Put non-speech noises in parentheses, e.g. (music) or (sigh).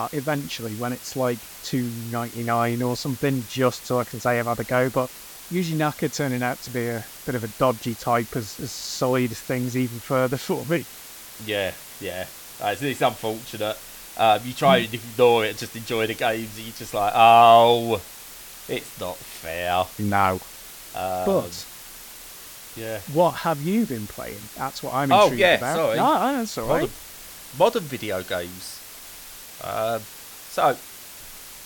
eventually when it's like two ninety nine or something, just so I can say I've had a go. But Usually, Naka turning out to be a bit of a dodgy type has, has sullied things even further (laughs) for me. Yeah, yeah. Uh, it's, it's unfortunate. Um, you try and ignore it, just enjoy the games, and you're just like, oh, it's not fair. No. Um, but yeah, what have you been playing? That's what I'm oh, intrigued oh, yeah, about. Sorry. No, that's all modern, right. Modern video games. Uh, so,